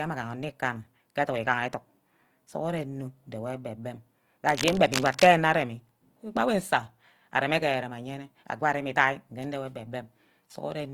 awor mme agaha onor ikana, ke educk igaha educk sughuren nno ndewor gbe-bem gaje mme owen ite mma remi, mbag wey nsa ereme ke ere-rem ayene, go arem idai nge nduwor ke egbe-bem sughuren